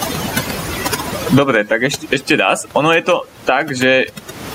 Dobre, tak ešte, ešte raz. Ono je to tak, že,